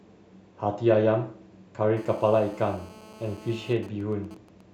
Hati ayam Kari kepala Ikan and fish head Bee Hoon